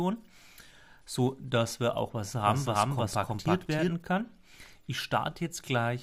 so dass wir auch was haben, was kompaktiert werden kann. Ich starte jetzt gleich